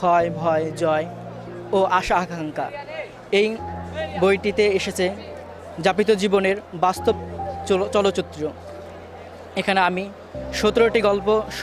ক্ষয় ভয় জয় ও আশা আকাঙ্ক্ষা এই বইটিতে এসেছে যাপিত জীবনের বাস্তব চলচ্চিত্র এখানে আমি সতেরোটি গল্প